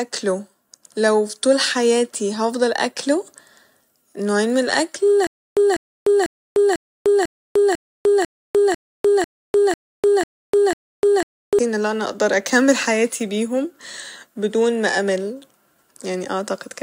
هاكله لو فطول حياتي هفضل أكله ، نوعين من الأكل الأكلتين اللي أنا أقدر أكمل حياتي بيهم بدون ما أمل يعني أعتقد